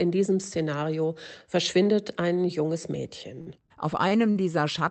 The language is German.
in diesem Szenario verschwindet ein junges Mädchen. Auf einem dieser